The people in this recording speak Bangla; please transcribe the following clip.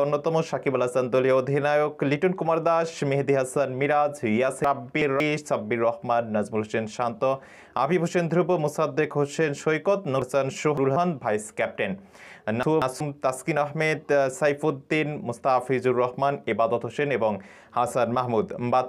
অন্যতম সাকিব আল হাসান দলীয় অধিনায়ক লিটন কুমার দাস মেহেদি হাসান মিরাজ ইয়াসির রাব্বি সাব্বির রহমান নাজমুল হোসেন শান্ত আবি হোসেন ধ্রুব মুসাদ্দেক হোসেন সৈকত নুরুল হাসান সোহান ভাইস ক্যাপ্টেন নাসুম তাসকিন আহমেদ সাইফুদ্দিন মুস্তাফিজুর রহমান এবাদত হোসেন এবং হাসান মাহমুদ বাদ